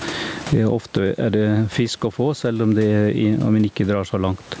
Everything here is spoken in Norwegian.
Ofte er det fisk å få selv om det er om en ikke drar så langt.